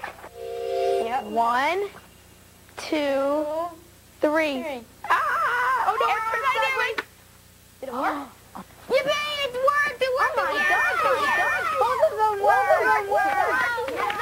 Yep. One, two, three. three. Ah! Oh, no. It worked sideways. Did it work? the work! yes. nice!